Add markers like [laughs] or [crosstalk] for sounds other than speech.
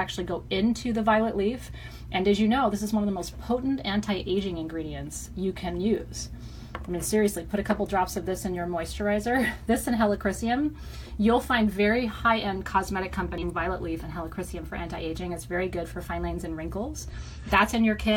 actually go into the violet leaf. And as you you know this is one of the most potent anti aging ingredients you can use? I mean, seriously, put a couple drops of this in your moisturizer. [laughs] This and helichrysum. You'll find very high end cosmetic companies using violet leaf and helichrysum for anti aging. It's very good for fine lines and wrinkles. That's in your kit.